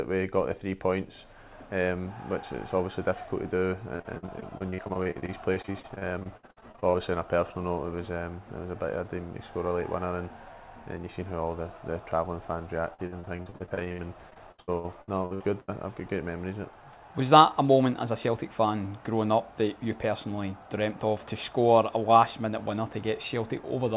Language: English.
we got the three points, um, which is obviously difficult to do uh, and, uh, when you come away to these places. Um, but obviously, on a personal note, it was, um, it was a bit of a dream score a late winner and, and you've seen how all the, the travelling fans reacted and things at the time. and So, no, it was good. I've got great memories of it. Was that a moment as a Celtic fan growing up that you personally dreamt of to score a last minute winner to get Celtic over the